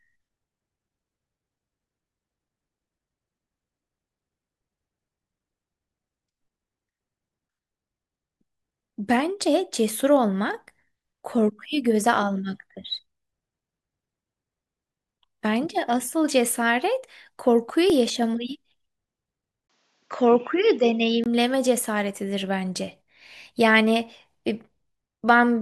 Bence cesur olmak korkuyu göze almaktır. Bence asıl cesaret korkuyu yaşamayı korkuyu deneyimleme cesaretidir bence. Yani e, ben